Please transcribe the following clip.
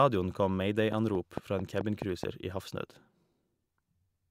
radioen kom mayday-anrop fra en cabincruiser i havsnød.